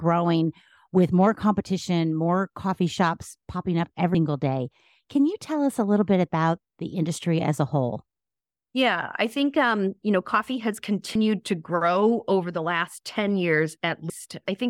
growing with more competition, more coffee shops popping up every single day. Can you tell us a little bit about the industry as a whole? Yeah, I think um, you know, coffee has continued to grow over the last 10 years at least. I think